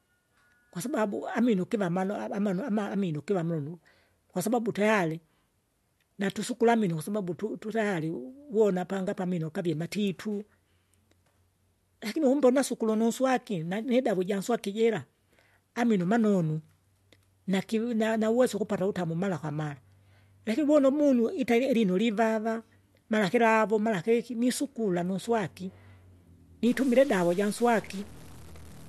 kwasababu amino ukiwva amalo amano ama amino ukiva mulunu. Kwasababu tayare natusukura amaino kwasababu tu- tuyari uvona panga apa amino gavie matitu. Lakini umbonosye ukulo nuswaki, na nidawa ijanswaki jira, amino manonu nakiw- na- na uwesa utamu mara kwamara, lakini uvuna umunu iteri ilino livava, mara kilavu, mara keke, nisukula nunswaki, nitumile idawa janswaki,